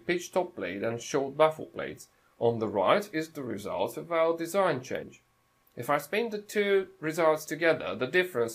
pitch top blade and short baffle plates. On the right is the result of our design change. If I spin the two results together, the difference